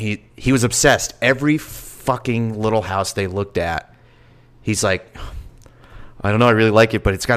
he he was obsessed. Every fucking little house they looked at, he's like, I don't know, I really like it, but it's got